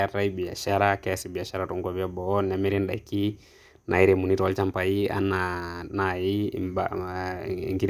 keetae biashara, keesi biashara tokwapi eboo, nemiri idaiki nairemuni tolchambai enaa nai eh,